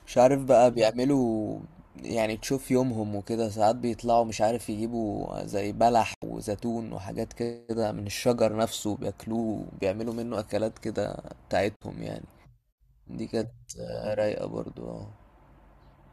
مش عارف بقى بيعملوا يعني تشوف يومهم وكده ساعات بيطلعوا مش عارف يجيبوا زي بلح وزيتون وحاجات كده من الشجر نفسه بياكلوه بيعملوا منه اكلات كده بتاعتهم يعني دي كانت آه، رايقة برضو اه